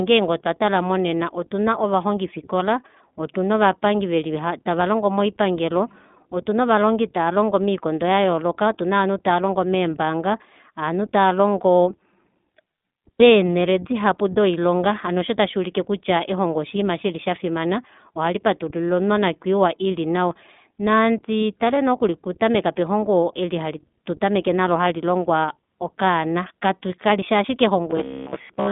nongeenge otwa tala monena otuna ovalongifikila otuna ovapangi tavalongo moipangelo otuna valongi tavalongo moikondo yayooloka otuna ovanhu tavalongo meembaanga ovanhu tavalongo peenele dihapu doilonga hano osho tashuulike kutya elongo oshiima shili shafimana ohali patulullile omunhu onakwiiwa ilinawa nandi tale nokuli okutameke pelongo eli hatu tameke nalo hali longwa okaana kalishi ashike elongo eli lokofikola